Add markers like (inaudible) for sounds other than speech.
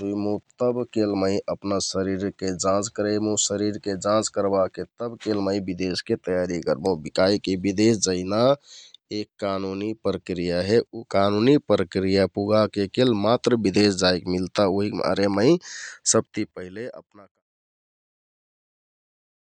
हुइमुँ जबकेल मै अपना शरिरके जाँच करैमुँ । शरिरके जाँच करबाके केल मै बिदेशके तयारी करमुँ (unintelligible) बिदेश जैना एक कानुनी प्रक्रिया हे । उ कानुनी प्रक्रिया पुगके केल मात्र बिदेश जाइक मिलता उहिकमारे मै सबति पहिले अपना कागजात पुरा तयार करके रखले